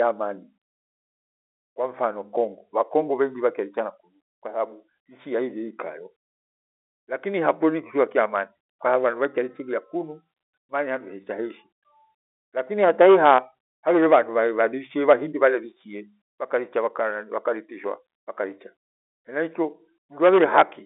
amani, kwa mfano konjo bha Congo bhengi bhakyaricha na kuna kwa thababu nchi iya ibhieyo iikayo, lakini ila kweru nikithiwa kya amani. Bhakya nichilia kunu mana nitanchi hecha heishi lakini hata iha haleghire bhandu bharichie bhakaricha bhalantishwa bhakricha. Henaikyo mdu aghire haki